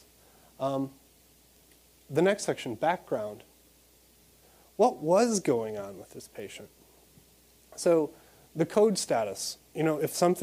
Um, the next section background. What was going on with this patient? So, the code status. You know, if something